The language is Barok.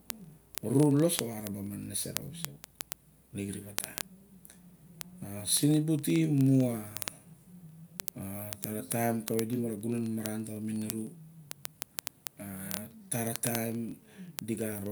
Ru lolos sa wa a raba ma nenese xa visok ine xirip a tauim. A sini bu ti mumu a, tara taim kawei di mara gunon maran ta wa minira. A tara taim di xa